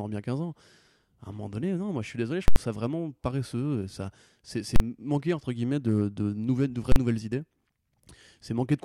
bien 15 ans. À un moment donné, non, moi je suis désolé, je trouve ça vraiment paresseux. Ça, c'est manquer entre guillemets de, nouvelles, de vraies nouvelles idées. C'est manquer de